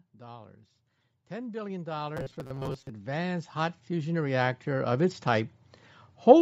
$10 billion for the most advanced hot fusion reactor of its type,